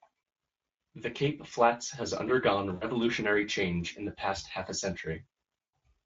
The Cape Flats has undergone revolutionary change in the past half a century.